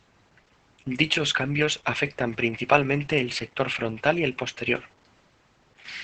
Dichos cambios afectan principalmente el sector frontal y el posterior.